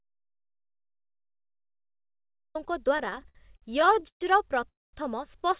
ପିସୋଙ୍କ ଦ୍ଵାରା 'ୟଜ୍'ର ପ୍ରଥମ ସ୍ପଷ୍ଟ